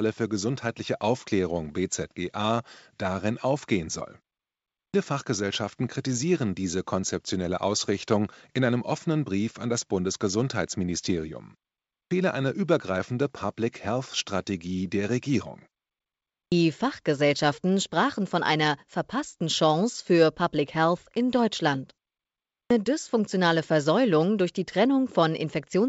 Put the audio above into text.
für gesundheitliche Aufklärung BZGA darin aufgehen soll. Viele Fachgesellschaften kritisieren diese konzeptionelle Ausrichtung in einem offenen Brief an das Bundesgesundheitsministerium. fehle eine übergreifende Public Health Strategie der Regierung. Die Fachgesellschaften sprachen von einer verpassten Chance für Public Health in Deutschland. Eine dysfunktionale Versäulung durch die Trennung von